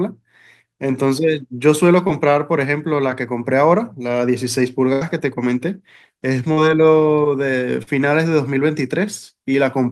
Entonces, yo suelo comprar, por ejemplo, la que compré ahora, la 16 pulgadas que te comenté. Es modelo de finales de 2023 y la compré